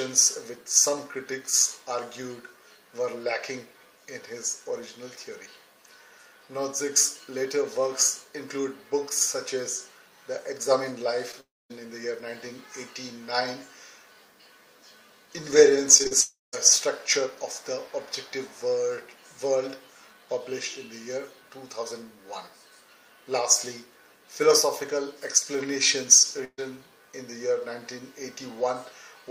which some critics argued were lacking in his original theory. Nozick's later works include books such as The Examined Life, in the year 1989, Invariances, Structure of the Objective World, world published in the year 2001. Lastly, Philosophical Explanations, written in the year 1981